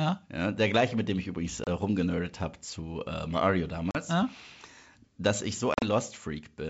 Ja. ja der gleiche, mit dem ich übrigens äh, rumgenerdet habe zu äh, Mario damals. Ja. Dass ich so ein Lost Freak bin,